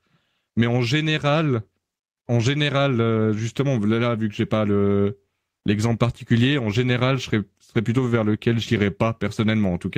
mais en général, en général, euh, justement, là, là, vu que j'ai pas le l'exemple particulier, en général, je serais, serais plutôt vers lequel j'irais pas personnellement, en tout cas.